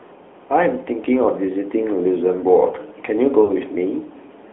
I Am thinking of visiting Luxembourg Can YOU Go with Me